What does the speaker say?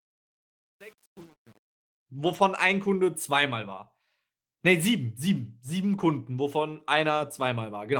sechs Kunden, wovon ein Kunde zweimal war. Ne, sieben, sieben, sieben Kunden, wovon einer zweimal war, genau.